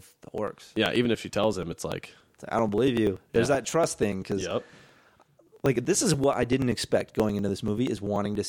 of the orcs. Yeah, even if she tells him, it's like I don't believe you. There's yeah. that trust thing because. Yep like this is what I didn't expect going into this movie is wanting to